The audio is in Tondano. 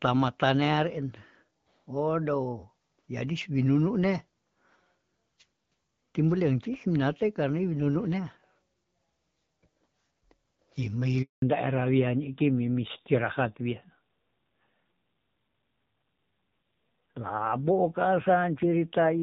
mata nea reen odoh yadis winunune timbuleng tiih minate karne winunu neah hi mei daerah wianikei memis tirahat wiah, laboo kaasan ciritai